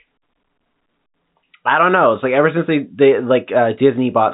I don't know. It's like ever since they, they like uh, Disney bought